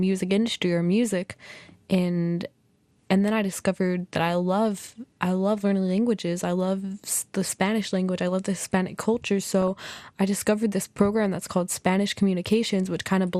music industry or music and and then I discovered that I love I love learning languages. I love the Spanish language. I love the Hispanic culture. So I discovered this program that's called Spanish Communications, which kind of